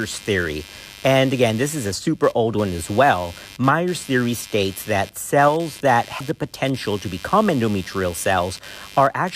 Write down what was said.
theory. And again, this is a super old one as well. Meyer's theory states that cells that the potential to become endometrial cells are actually